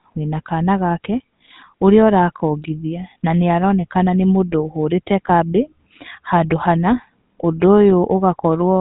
wĩna kana gake ũrĩa ũrakongithia na nĩ aroneka nĩ mũndũ ũhũrĩte kambĩ handũ hana, ũndũ ũyũ ũgakorwo